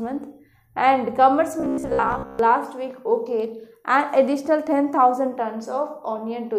month and Commerce Minister last week okayed and additional 10,000 tons of onion to